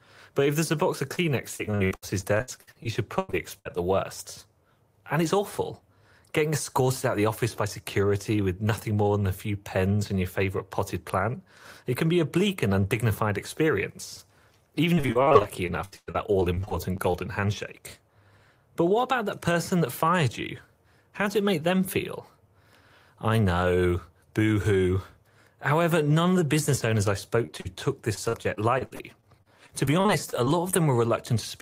but if there's a box of Kleenex sitting on your boss's desk, you should probably expect the worst. And it's awful. Getting escorted out of the office by security with nothing more than a few pens and your favourite potted plant, it can be a bleak and undignified experience, even if you are lucky enough to get that all important golden handshake. But what about that person that fired you? How does it make them feel? I know, boo hoo. However, none of the business owners I spoke to took this subject lightly. To be honest, a lot of them were reluctant to speak